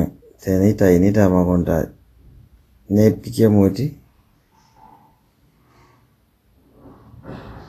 tenitau temukunta, nepiki emoti,